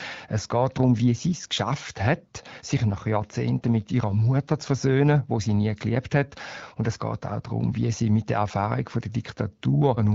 Es geht darum, wie sie es geschafft hat, sich nach Jahrzehnten mit ihrer Mutter zu versöhnen, wo sie nie geliebt hat. Und es geht auch darum, wie sie mit der Erfahrung von der Diktatur einen